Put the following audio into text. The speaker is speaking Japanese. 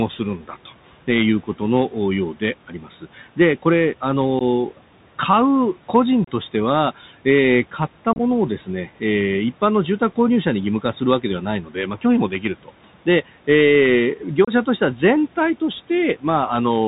をするんだということのようであります。で、これ、あの、買う個人としては、えー、買ったものをですね、えー、一般の住宅購入者に義務化するわけではないので、まあ、拒否もできると。で、えー、業者としては全体として、まあ、あ